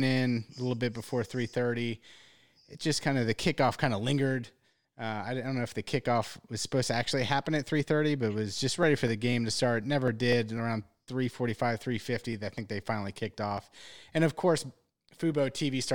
in a little bit before 3.30. It just kind of, the kickoff kind of lingered uh, I don't know if the kickoff was supposed to actually happen at 3:30, but was just ready for the game to start. Never did. And around 3:45, 3:50, I think they finally kicked off. And of course, Fubo TV starts